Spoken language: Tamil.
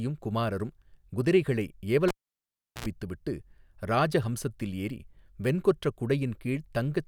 குமாரரும் குதிரைகளை ஒப்புவித்துவிட்டு இராஜ ஹம்சத்தில் ஏறி வெண்கொற்றக் குடையின் கீழ்த் தங்கச்